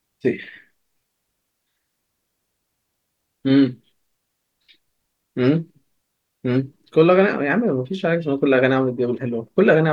امم مم. كل اغاني يا عم مفيش حاجه اسمها كل اغاني عمرو دياب الحلوه كل اغاني